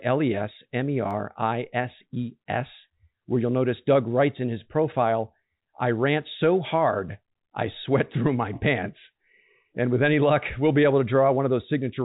L-E-S M-E-R-I-S-E-S, where you'll notice Doug writes in his profile, I rant so hard, I sweat through my pants. And with any luck, we'll be able to draw one of those signature